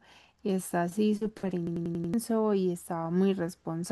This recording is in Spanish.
y está así súper intenso y estaba muy responsable